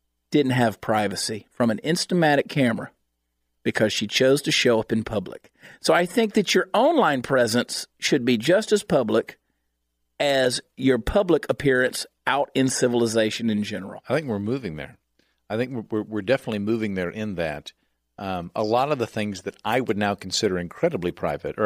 didn't have privacy from an Instamatic camera because she chose to show up in public. So I think that your online presence should be just as public as your public appearance out in civilization in general. I think we're moving there. I think we're, we're definitely moving there in that. Um, a lot of the things that I would now consider incredibly private, or